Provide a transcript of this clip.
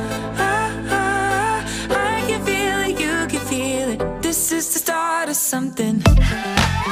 can feel it, you can feel it. This is the start of something.